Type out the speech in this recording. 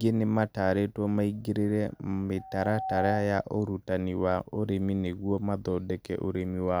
nĩmatarĩtwo maingĩre mĩtaratara ya ũrutani wa ũrĩmi nĩguo mathondeke ũrĩmi